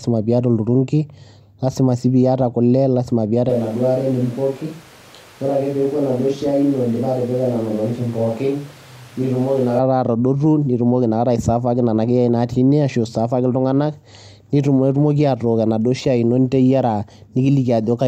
lazima piiyata olturunki. Lzima sii piiyata kule, lazima piyata enaduo are nibukoki. Ore ake peeku enaduo shai ino indipa atipika nena tokitin pookin, nitumoki inakata atadotu nitumoki inakata aiservaki nena keyai natii ine ashu iservaki iltung'anak, nitum etumoki atook enaduo shai ino niteyiara nikiliki ajo kai